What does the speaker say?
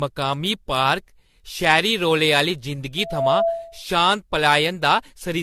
मकामी पार्क शैह्‌री रौले आह्‌ली जिंदगी थमां शांत पलायन दा